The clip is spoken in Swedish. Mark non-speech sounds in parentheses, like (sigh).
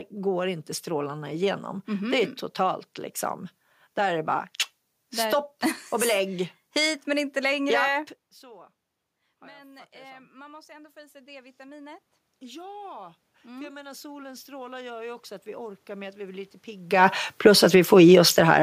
går inte strålarna igenom. Mm. Det är mhm. totalt liksom. Där är det bara där. stopp och belägg. (laughs) Hit men inte längre. Japp, så. Men eh, man måste ändå få i sig D-vitaminet. Ja, Mm. För jag mm. menar solens strålar gör ju också att vi orkar med att vi blir lite pigga plus att vi får i oss de här